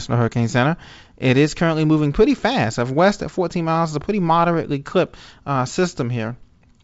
National Hurricane Center it is currently moving pretty fast. Of west at 14 miles is a pretty moderately clipped uh, system here